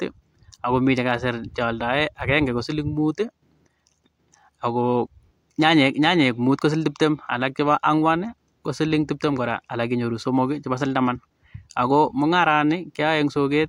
akomi vhekasir chealdae akenge ko siling Mut, Ako nyanyek Mut ko siling tibtem alak chebo angwan ko siling tibtem koraa, alak menyoru somok chebo siling